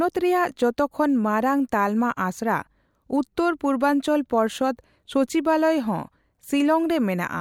ᱨᱮᱭᱟᱜ ᱡᱚᱛᱚᱠᱷᱚᱱ ᱢᱟᱨᱟᱝ ᱛᱟᱞᱢᱟ ᱟᱥᱲᱟ ᱩᱛᱛᱚᱨᱼᱯᱩᱨᱵᱟᱧᱪᱚᱞ ᱯᱚᱨᱥᱚᱫ ᱥᱚᱪᱤᱵᱟᱞᱚᱭ ᱦᱚ ᱥᱤᱞᱚᱝ ᱨᱮ ᱢᱮᱱᱟᱜᱼᱟ